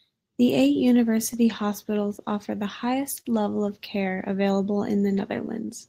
The eight university hospitals offer the highest level of care available in the Netherlands.